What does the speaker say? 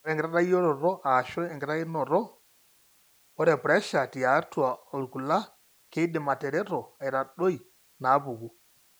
Ore enkitadoyioroto (ashu enkitainoto) ore puresha tiatua orkula keidim atereto aitadoi inaapuku.